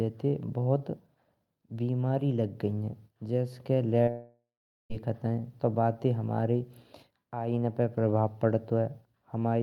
ते बहुत बीमारी लग गई हैं। जैस के लैपटॉप देखतेइं तो बातें बातें हमारी आई एन पे प्रभाव पडतुए हमाए